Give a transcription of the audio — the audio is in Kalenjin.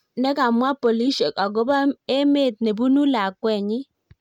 negamwa polishek agopo emet nepunu lakwet nenyi